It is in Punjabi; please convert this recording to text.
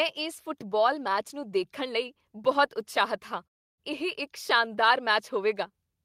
ਇਸ ਫੁੱਟਬਾਲ ਮੈਚ ਨੂੰ ਦੇਖਣ ਲਈ ਬਹੁਤ ਉਤਸ਼ਾਹਿਤ ਹਾਂ! ਇਹ ਇੱਕ ਸ਼ਾਨਦਾਰ ਮੈਚ ਹੋਵੇਗਾ।